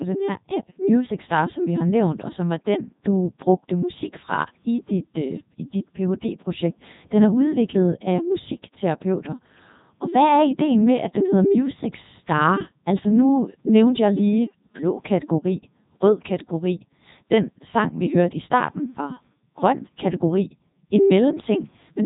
på den her app Music Star, som vi har nævnt, og som var den, du brugte musik fra i dit, øh, i dit Ph.D.-projekt. Den er udviklet af musikterapeuter. Og hvad er ideen med, at den hedder Music Star? Altså nu nævnte jeg lige blå kategori, rød kategori. Den sang, vi hørte i starten, var grøn kategori, en mellemting. Men